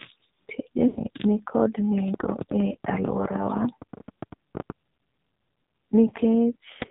Tijni nikod nengo e alworawa, nikech